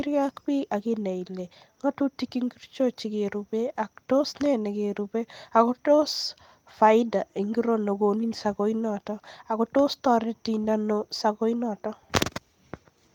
ak biik akinae ile ng'otutik achon chekerube ako tos nei nekerube akotos faida ainon nekonin ak kotoretin sacco inoton.